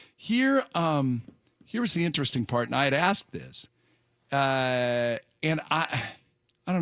Here, um, here's the interesting part, and I had asked this, uh, and I, I don't